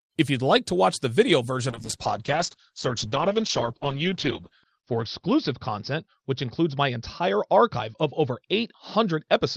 If you'd like to watch the video version of this podcast, search Donovan Sharpe on YouTube. For exclusive content, which includes my entire archive of over 800 episodes